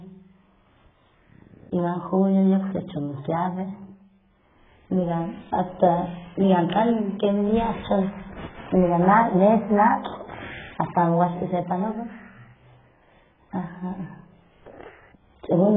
Iwan julio so yeh achon kiawi, nekan asta nikan tlani achon nekan nesi n atl, asta amo kualti sepanowa, aha. Según